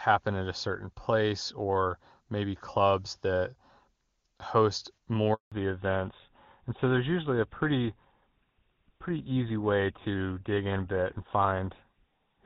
happen at a certain place, or maybe clubs that host more the events. And so there's usually a pretty pretty easy way to dig in a bit and find